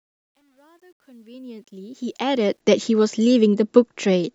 and rather conveniently he added that he was leaving the book trade